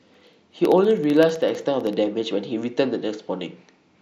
he only realised the extent of the damage when he returned the next morning